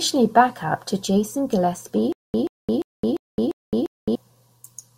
initially back up to Jason Gillespie,